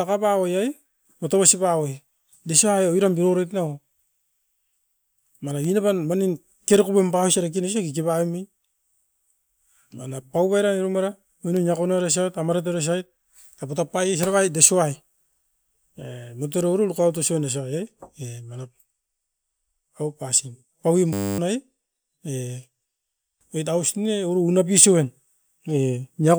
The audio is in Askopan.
paui ai matau osip awe. Disoai oiran deorat nou mara inaban manin kerakopim bausira kenesoi kikipaumi, manap pauvera iromara uniumiaka nouresoit tamaru turesoit takutapais era oit desuwai. E muturau ru mukau tesuin noasa e, e manip paupasim. Pauim botonaie e dausnia oru unabisiuen ne